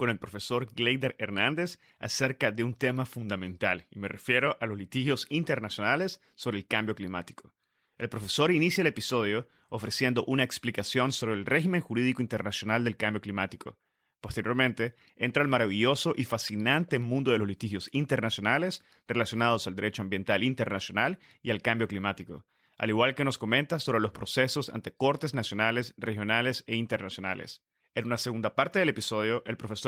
con el profesor Gleider Hernández acerca de un tema fundamental, y me refiero a los litigios internacionales sobre el cambio climático. El profesor inicia el episodio ofreciendo una explicación sobre el régimen jurídico internacional del cambio climático. Posteriormente, entra al maravilloso y fascinante mundo de los litigios internacionales relacionados al derecho ambiental internacional y al cambio climático, al igual que nos comenta sobre los procesos ante cortes nacionales, regionales e internacionales. En una segunda parte del episodio, el profesor